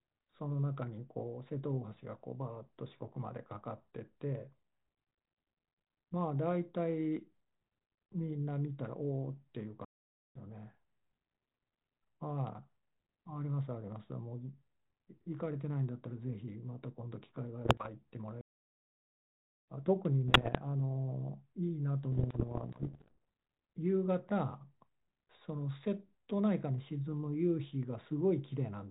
その中にこう瀬戸大橋がこうバーッと四国までかかっててまあ大体みんな見たらおおっていう感よね。はい、ありますあります。もう行かれてないんだったらぜひまた今度機会があれば行ってもらあ特にねあのいいなと思うのはあの夕方その瀬戸内海に沈む夕日がすごい綺麗なん